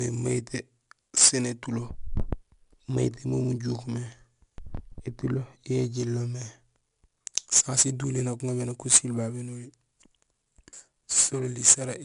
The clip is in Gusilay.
mayitee sén étulo. Mayitee mo mujuuk mé, étulo yo ijiilo mé. Sasé siduliin nak guŋamé nak usiil babé noli; sololi sara